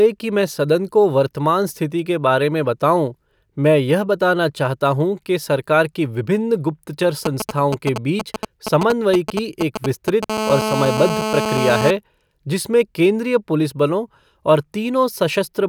कि मैं सदन को वर्तमान स्थिति के बारे में बताऊँ, मैं यह बताना चाहता हूँ कि सरकार की विभिन्न गुप्तचर संस्थाओं के बीच समन्वयिकी एक विस्तृत और समयबद्ध प्रक्रिया है, जिसमें केंद्रीय पुलिस बलों और तीनों सशस्त्र